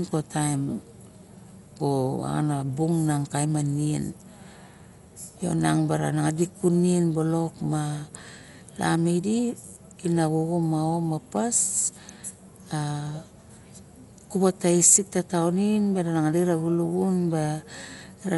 ko na bung kaim a niem yonang bata nieng bolok lama ide kina xoxo ma pas a kuatsik ka taoni yak a xuluxun ba bara